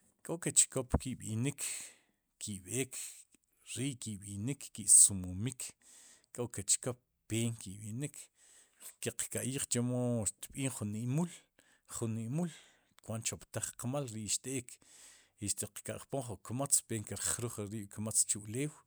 K'o ke chkop ki'b'inik ki b'eek ri ki'b'inik ki'sumumik, k'o ke chkop peen ki'b'inik keqka'yij chemo kb'nik jun imul jun imul kwaat tchoptaj qmal, ri xt'eek i tiq ka'jpoon jun kmatz peen kirjruj ri riib'kmatz chu'lew